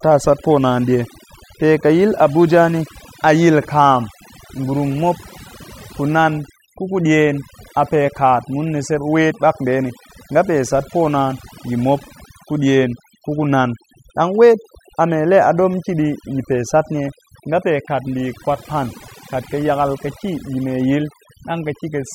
ti a sat poo naan ɗi ye? Pe ƙɨ yil abuja ni a yil kaam, ngurum mop ku nnan kuku ɗiyen a pee kaat mun ni se wet ɓak ndee ni nga pe sat poo naan yi mop ku ɗiyen ku ku nnan ɗang wet a mee lee a dom pe ki sat niye? Nga pe kaat mbii kwat pan kat ka yakal ƙɨ ki yi mee yil ɗang ƙɨ ki ƙɨ